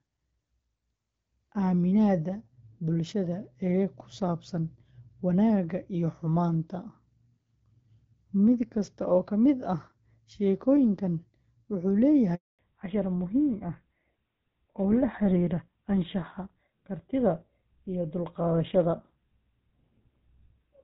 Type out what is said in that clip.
aaminaadda bulshada ee ku saabsan wanaagga iyo xumaanta. Mid kasta oo ka mid ah sheekooyinkan wuxuu leeyahay cashar muhiim ah oo la xiriira anshaxa, kartida, iyo u dulqaadashada